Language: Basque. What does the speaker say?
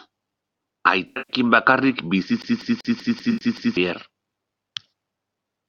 Aitarekin bakarrik bizi Xabier.